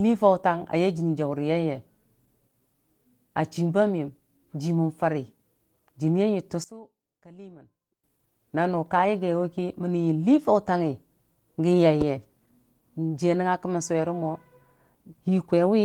lii fautang a yai dʊmii jauri yaiya a chimba miyəm ji mən farə dənnii yaiya tʊsu ka lii mən na nʊ ka yagiwʊki mə wʊ lii Fautangngi kən yaiya nyiya nɨnga kəmən suwere mwo hii kwaiwi